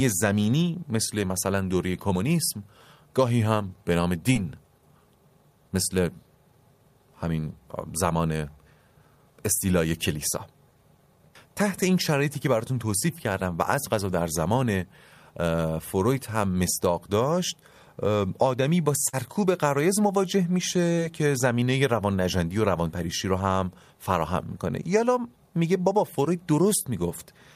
زمینی مثل مثلا دوره کمونیسم گاهی هم به نام دین مثل همین زمان استیلای کلیسا تحت این شرایطی که براتون توصیف کردم و از غذا در زمان فروید هم مستاق داشت آدمی با سرکوب قرایز مواجه میشه که زمینه روان نجندی و روان پریشی رو هم فراهم میکنه یالا میگه بابا فروید درست میگفت